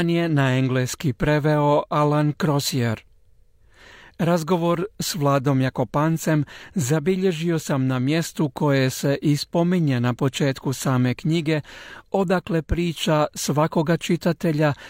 je na engleski preveo Alan Crossier. Razgovor s Vladom Jakopancem zabilježio sam na mjestu koje se ispominje na početku same knjige, odakle priča svakoga čitatelja